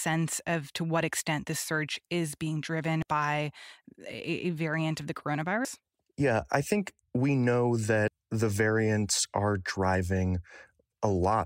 sense of to what extent this surge is being driven by a variant of the coronavirus? Yeah, I think we know that the variants are driving a lot